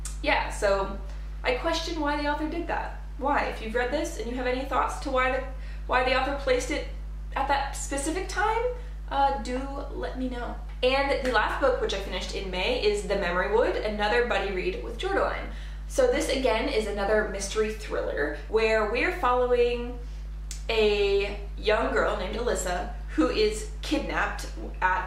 yeah, so I question why the author did that why. If you've read this and you have any thoughts to why the, why the author placed it at that specific time, uh, do let me know. And the last book, which I finished in May, is The Memory Wood, another buddy read with Jordaline. So this again is another mystery thriller where we're following a young girl named Alyssa who is kidnapped at